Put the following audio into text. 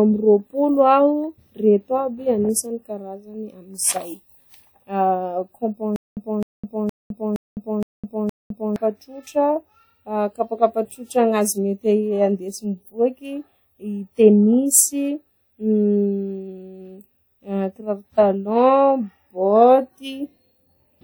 ambiroa-polo aho, reto avy anisany karazany amin'izay: compense, trotra, kapakapa trotra hoazon'ny te iha e andesi mivôky, i tenisy kiravy talôha, baoty,